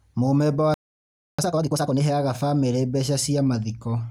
Mũmemba wa SACCO angĩkua SACCO nĩheaga bamĩrĩ mbeca cia mathiko